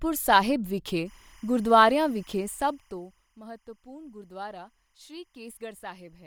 ਸਾਹਿਬ ਵਿਖੇ ਗੁਰਦੁਆਰਿਆਂ ਵਿਖੇ ਸਭ ਤੋਂ ਮਹੱਤਵਪੂਰਨ ਗੁਰਦੁਆਰਾ ਸ਼੍ਰੀ ਕੇਸਗੜ੍ਹ ਸਾਹਿਬ